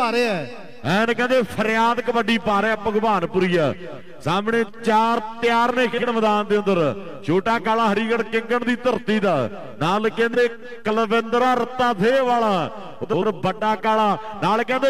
ਪਾ ਰਿਹਾ ਹੈ ਐਨ ਕਹਿੰਦੇ ਫਰਿਆਦ ਕਬੱਡੀ ਪਾ ਰਿਹਾ ਭਗਵਾਨਪੁਰੀਆ ਸਾਹਮਣੇ ਚਾਰ ਤਿਆਰ ਨੇ ਖੇਡ ਮੈਦਾਨ ਦੇ ਅੰਦਰ ਛੋਟਾ ਕਾਲਾ ਹਰੀਗੜ ਕਿੰਗਣ ਦੀ ਧਰਤੀ ਦਾ ਨਾਲ ਕਹਿੰਦੇ ਕਲਵਿੰਦਰਾ ਰੱਤਾ ਥੇ ਵਾਲਾ ਉਧਰ ਵੱਡਾ ਕਾਲਾ ਨਾਲ ਕਹਿੰਦੇ